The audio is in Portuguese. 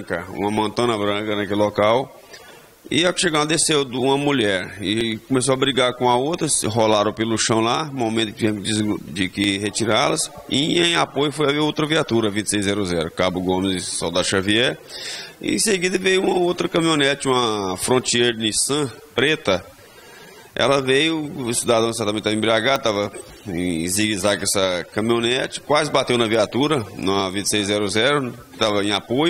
uma montana branca naquele local. E ao chegar, desceu uma mulher e começou a brigar com a outra, rolaram pelo chão lá, momento que tivemos de que retirá-las. E em apoio foi a outra viatura, 2600, Cabo Gomes e Soldado Xavier. E em seguida veio uma outra caminhonete, uma Frontier Nissan preta, ela veio, o cidadão certamente estava embriagado, estava em zigue-zague essa caminhonete, quase bateu na viatura, na 2600, estava em apoio.